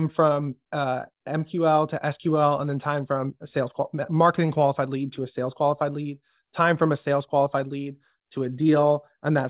from uh, MQL to SQL, and then time from a sales qual- marketing qualified lead to a sales qualified lead, time from a sales qualified lead to a deal and that